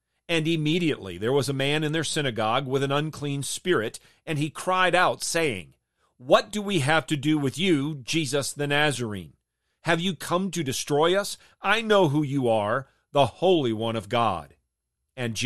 And immediately there was a man in their synagogue with an unclean spirit, and he cried out, saying, What do we have to do with you, Jesus the Nazarene? Have you come to destroy us? I know who you are, the Holy One of God. And